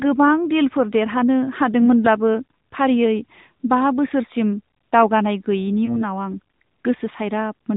गोबां डीलफोर देरहानो हादोंमोनब्लाबो फारियै बा बोसोरसिम दावगानाय गैयैनि उनाव आं गोसो सायराब